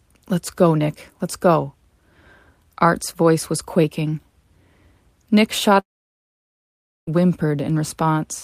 let's go, Nick, let's go. Art's voice was quaking. Nick shot whimpered in response.